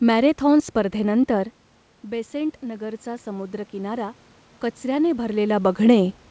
marathon स्पर्धेनंतर Besant नगरचा समुद्रकिनारा कचऱ्याने भरलेला बघणे